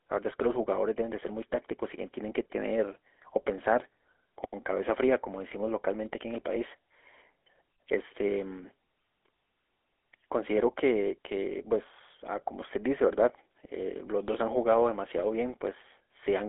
La verdad es que los jugadores deben de ser muy tácticos y tienen que tener o pensar con cabeza fría, como decimos localmente aquí en el país. Este, mm, considero que, que, pues, ah, como usted dice, ¿verdad? Eh, los dos han jugado demasiado bien, pues se han